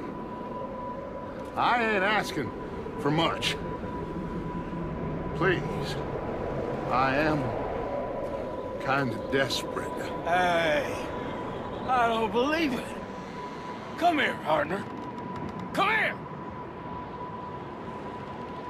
I ain't asking for much. Please, I am Kinda desperate. Hey, I don't believe it. Come here, partner. Come here!